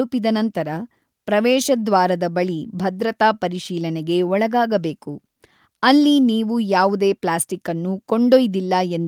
ತಲುಪಿದ ನಂತರ, ಪ್ರವೇಶ ದ್ವಾರದ ಬಳಿ ಭದ್ರತಾ ಪರಿಶೀಲನೆಗೆ ಒಳಗಾಗಬೇಕು, ಅಲ್ಲಿ ನೀವು ಯಾವುದೇ ಪ್ಲಾಸ್ಟಿಕ್ ಅನ್ನು ಕೊಂಡೊಯ್ದಿಲ್ಲ